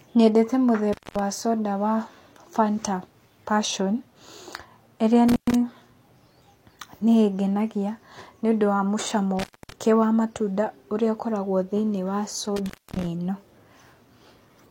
Nyendete mũthemba wa coda wa Fanta Passion ĩrĩa nĩ ĩngenagia nĩũndũ wa mũcamo wake wa matunda ũrĩa ũkoragwo thĩ-inĩ wa soda ĩno.